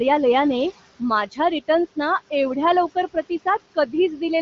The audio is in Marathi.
कार्यालयाने माझ्या रिटर्न्सना एवढ्या लवकर प्रतिसाद कधीच दिलेला